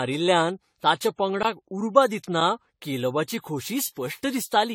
मारिल्ल्यान ताच्या पंगडाक उर्बा दितना कॅलेबाची खोशी स्पश्ट दिसताली.